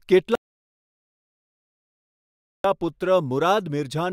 કેટલાક બીજા પુત્ર મુરાદ મિર્ઝાની